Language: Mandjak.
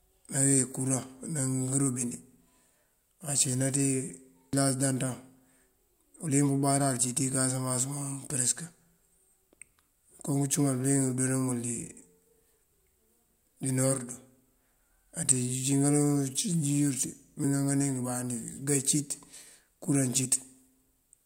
ná dí kuraŋ ná ngërobinet acína dí ngëwilas dantaŋ uleemp ubarir cíţ dí kasamas muwan përesëk. Ngënko ngëcumal bëliyëng doola ngun dí norëndun aţí ací kaloŋ ti jurjur ti me ngërobinet angandúurenk ambandi iga cíţ kuraŋ cíţ.